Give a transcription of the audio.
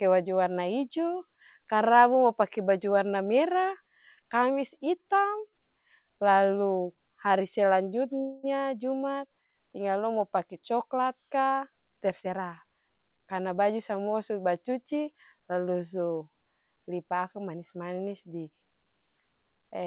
baju warna ijo ka rabu mo pake baju warna mera, kamis itam, lalu hari selanjutnya jumat tinggal dong mo pake coklat ka terserah karna baju samua su bacuci lalu su lipa akang manis-manis di.